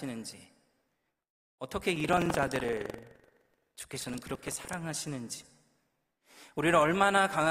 어떻게 이런 자들을 주께서는 그렇게 사랑하시는지, 우리를 얼마나 강하게